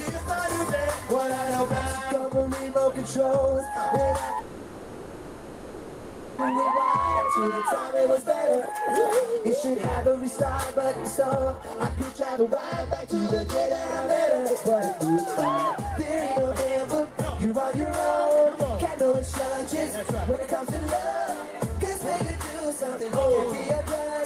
you chose When I can rewind to the time it was better It should have a restart button so I could travel right back to the day that I met her But if you there ain't no handbook You're on your own Got no instructions when it comes to love Cause when you do something, it can be